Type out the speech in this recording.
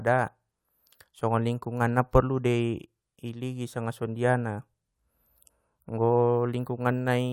sada, songon lingkunganna porlu dei i ligin sanga songon jia na, anggo lingkunan nai